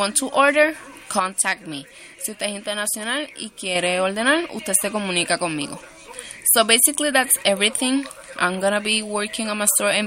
want to order contact me si usted es internacional y quiere ordenar usted se comunica conmigo so basically that's everything I'm gonna be working on my Storenvy